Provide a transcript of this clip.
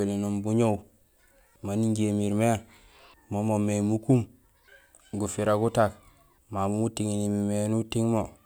mubénénoom buñoow maan injé imiir mé mo moomé mukum gufira gutak mamu muting nimimé éni uting mo